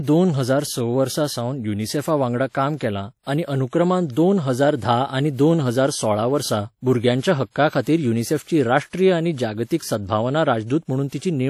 दोन हजार स वर्सा सावन युनिसेफा वांगडा काम केलां आनी अनुक्रमान दोन हजार धा आनी दोन हजार सोळा वर्सा भुरग्यांच्या हक्कां खातीर युनिसेफची राष्ट्रीय आनी जागतीक सद्भावना राजदूत म्हणून तिची